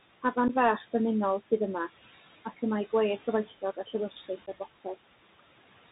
Hafan fach ddymunol sydd yma, ac y mae gwedd gyfoethog a llewyrchus ar bopeth.